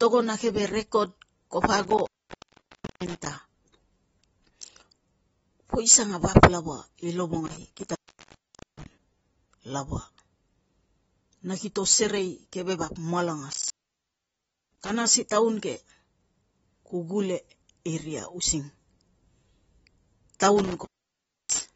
togon a keve recod kopo poisan a vap lava i lovongai lava na kito serei keve vap malangas. Kana si taun ke ku gule iria using tauun